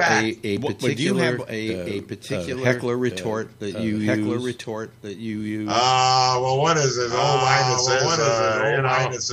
back. What, But do you have a a particular uh, a heckler retort that you use? Uh, well, what is this old line that